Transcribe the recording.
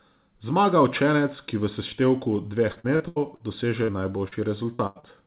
Zmaga učenec, ki v seštevku dveh metov doseže najboljši rezultat.